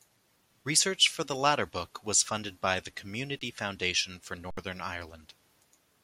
Research for the latter book was funded by the Community Foundation for Northern Ireland.